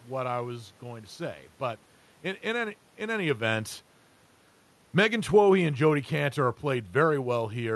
what I was going to say. But in, in, any, in any event, Megan Twohey and Jodi Kantor are played very well here